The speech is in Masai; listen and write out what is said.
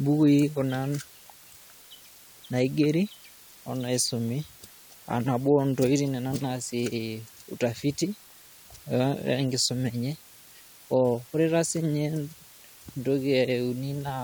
,mbukui Kuna naigeri onaisumi nabo oontokitin Nena naasie utafiti enkisuma enye .